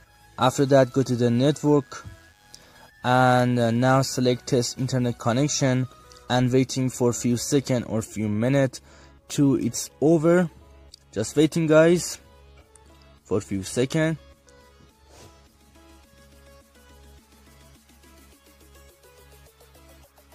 After that, go to the network and uh, now select test internet connection and waiting for few second or few minute till it's over. Just waiting guys for few second.